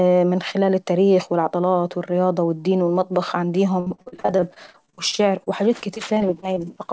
من خلال التاريخ والعطلات والرياضة والدين والمطبخ والشعر، وحاجات كاتير تاني بتميز الولايات